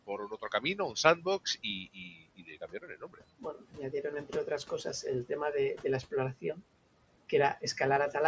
por un otro camino, un sandbox y, le cambiaron el nombre. Bueno, añadieron entre otras cosas el tema de, de la exploración, que era escalar